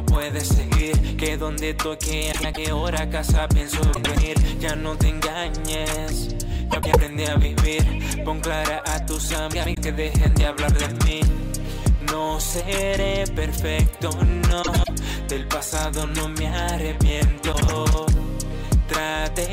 puede seguir Que donde toque, a qué hora casa pienso venir Ya no te engañes ya aprende a vivir Pon clara a tus amigas que dejen de hablar de mí no seré perfecto, no. Del pasado no me arrepiento. Traté